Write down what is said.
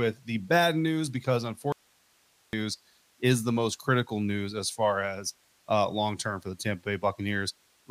with the bad news because unfortunately, news is the most critical news as far as uh, long term for the Tampa Bay Buccaneers.